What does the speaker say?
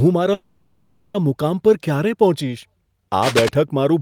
હું મારા મુકામ પર ક્યારે પહોંચીશ? આ બેઠક મારું